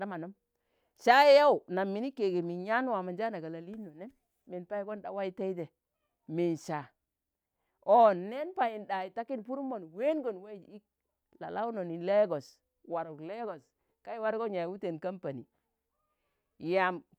da manom. sạa yau nam mini kege min yạan waamonjaana ga la lịino nem, min paigon ɗa waiteije min sạa oo nnẹeyi payinɗai purum mon weenon waiz ik la launo ni Lagos, waruk Lagos ka yi wargo yaaz wuten kampani yamb